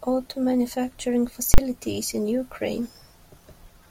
auto-manufacturing facilities in Ukraine.